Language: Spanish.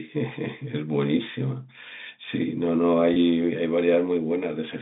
es buenísima. Sí, no, no, hay, hay variedades muy buenas de ese